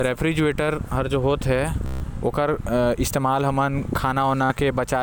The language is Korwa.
रेफ्रिजरेटर के जो इस्तेमाल हे ओ हमन करते खाना के